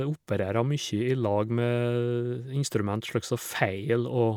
opererer mye i lag med instrument slik som fele og